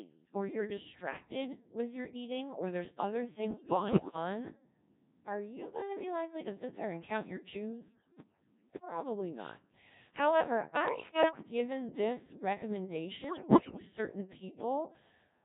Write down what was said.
or you're distracted with your eating or there's other things going on, are you going to be likely to sit there and count your chews? Probably not. However, I have given this recommendation to certain people